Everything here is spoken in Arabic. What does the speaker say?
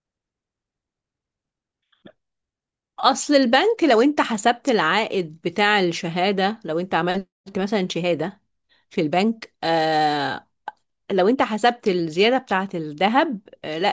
اصل البنك لو انت حسبت العائد بتاع الشهاده لو انت عملت مثلا شهاده في البنك آه لو انت حسبت الزياده بتاعه الذهب آه لا